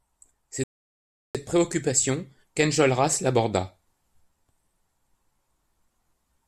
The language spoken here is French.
C'est cette préoccupation qu'Enjolras l'aborda.